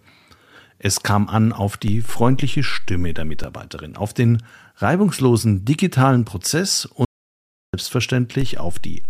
Es kam an auf die freundliche Stimme der Mitarbeiterin, auf den reibungslosen digitalen Prozess und selbstverständlich auf die